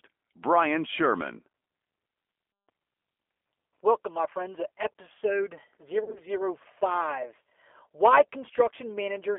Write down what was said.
Brian Sherman. Welcome, my friends, to episode 005 Why Construction Managers